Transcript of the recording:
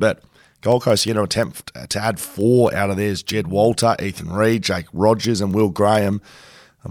but Gold Coast are going to attempt to add four out of theirs Jed Walter, Ethan Read, Jake Rogers, and Will Graham. I